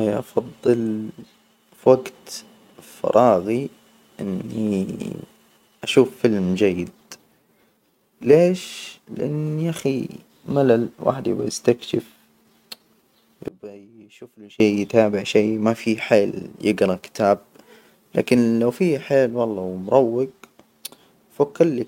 أفضل، فى وجت فراغي أني أشوف فيلم جيد، ليش؟ لأن يا أخي ملل واحد يبغى يستكشف، يبغى يشوفله شي، يتابع شي ما فيه حيل يجرأ كتاب، لكن لو فيه حيل والله ومروج، فك لي